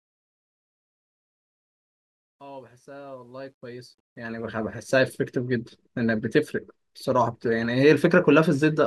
اه بحسها والله كويسة يعني بح- بحسها افكتيف جدا لانها بتفرق بصراحة بت... يعني هي الفكرة كلها في الزيت ده